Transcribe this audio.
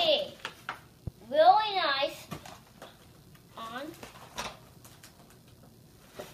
see. Really nice. On.